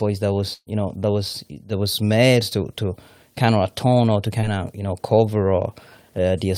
that was, you know, that was that was made to to kind of atone or to kind of you know cover or uh, the